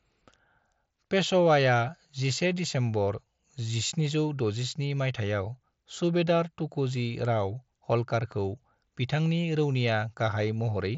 पेशवाआ 11 दिसेम्बर 1767 माइथायाव सुबेदार तुक'जी राव हल्कारखौ बिथांनि रौनिया गाहाय महरै